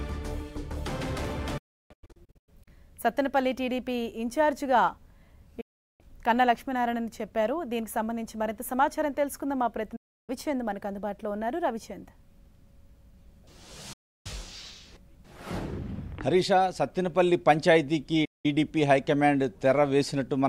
Sattenapalli TDP ఇన్ఛార్జ్గా కన్న లక్ష్మీనారాయణ చెప్పారు దీనికి సంబంధించి మరింత సమాచారం తెలుసుకుందాం మా ప్రతినిధి రవిచంద్ మనకు అందుబాటులో ఉన్నారు రవిచంద్ హరీష సత్తినపల్లి పంచాయతీకి టీడీపీ హైకమాండ్ తెర వేసినట్టు